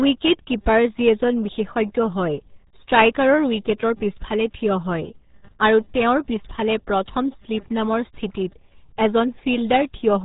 wicket keeper যি এজন বিশেষজ্ঞ হয় ষ্ট্ৰাইকাৰৰ উইকেটৰ পিছফালে থিয় হয় আৰু তেওঁৰ পিছফালে প্ৰথম শ্লিপ নামৰ স্থিতিত এজন ফিল্ডাৰ থিয়